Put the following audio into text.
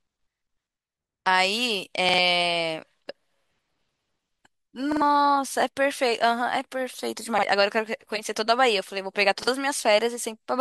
Aí, é. Nossa, é perfeito. Aham, é perfeito demais. Agora eu quero que- conhecer toda a Bahia. Eu falei, vou pegar todas as minhas férias e sempre pra